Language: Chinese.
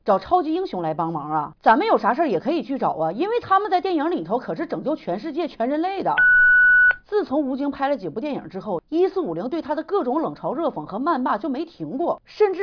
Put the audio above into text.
找超级英雄来帮忙啊！咱们有啥事儿也可以去找啊，因为他们在电影里头可是拯救全世界全人类的。自从吴京拍了几部电影之后，一四五零对他的各种冷嘲热讽和谩骂就没停过，甚至